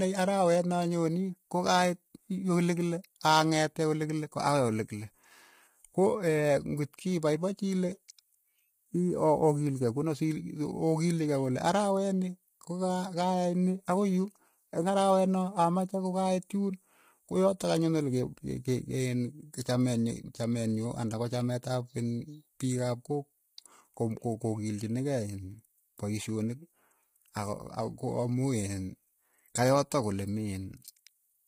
arawet na nyoni ko kaiit yu ye kile ang'ete ole kile akoi ole kile, ko ng'ot ki paipachi ile ii o- o- okiilkei kuno si- si o- o- okilikei kole arawet ni ko kakayai nii akoi yu eng' arawet noo amache kokait yuun, koyatak anyun ole ke- ke- ke iin chamen chamen nyu anda ko chameet ap keny piik ap kook ko kilchinikei iin paishonik ako- ak amu iin kayotok ole mii iin